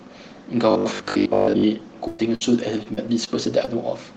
Gaurav Kripalani and Khoo Teng Soon has met this person that I know of